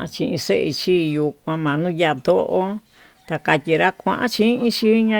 chichen chii yo kuan yuu ma'a to'ó takuayenra kuan chin chiya'a